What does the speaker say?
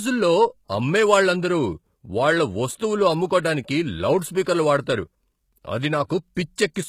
రోజుల్లో అమ్మేవాళ్ళందరూ వాళ్ళ వస్తువులు అమ్ముకోటానికి లౌడ్ స్పీకర్లు వాడతారు, అది నాకు పిచ్చెక్కిస్తుంది.